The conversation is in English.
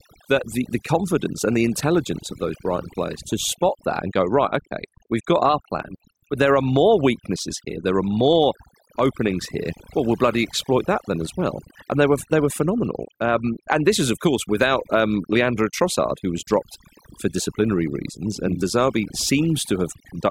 that the, the confidence and the intelligence of those Brighton players to spot that and go, right, okay, we've got our plan, but there are more weaknesses here. There are more openings here. Well, we'll bloody exploit that then as well. And they were they were phenomenal. Um, and this is, of course, without um, Leandro Trossard, who was dropped for disciplinary reasons. And mm. seems to have conducted